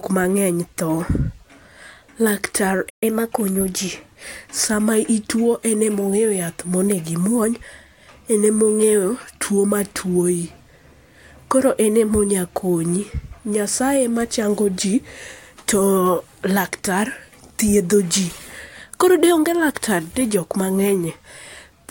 mang'eny tho , laktar emakonyo ji, sama ituo ene ma ong'eyo yath ma onego e imwony enemong'eyo tuo ma tuoyi koro ene ma onya konyi , nyasaye emachango ji to laktar thietho ji , koro de onge laktar de jomang'eny